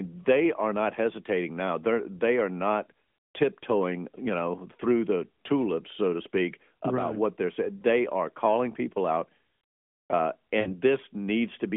they are not hesitating now. They're they are not tiptoeing, you know, through the tulips, so to speak, about right. what they're saying. They are calling people out, uh, and this needs to be